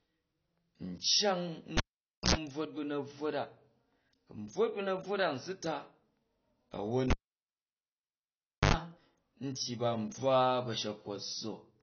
ku n cyang n n bvwot ba̱ na̱bvwota, kun bvwof ba̱ nadvwot a su ta a̱won n tyyi ba n bvwa ba̱shekkwot swo